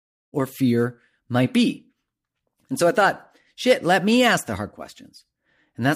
feeling or fear might be. And so I thought, shit, let me ask the hard questions. And that's